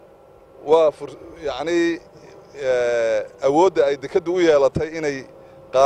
waa yanii eh, awoodda ay dekeddu u yeelatay inay